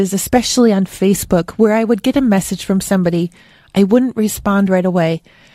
especially on Facebook, where I would get a message from somebody, I wouldn't respond right away,